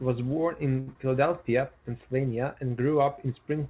was born in Philadelphia, Pennsylvania, and grew up in Springfield,